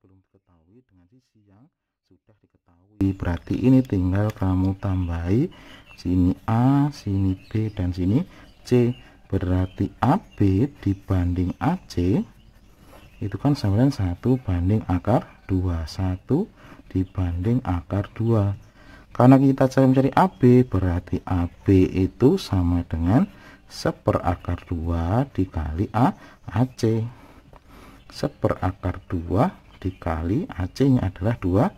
berarti ini tinggal kamu tambahi sini A, sini B, dan sini C berarti AB dibanding AC itu kan sampean 1 banding akar 2 1 dibanding akar 2 karena kita cari mencari AB berarti AB itu sama dengan 1 per akar 2 dikali A AC 1 per akar 2 dikali AC nya adalah